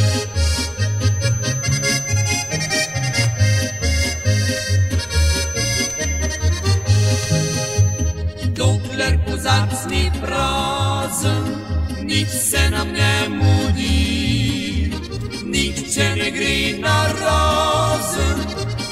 vsak smi prazen, nič se nam ne mudi, nič ne gre na razen,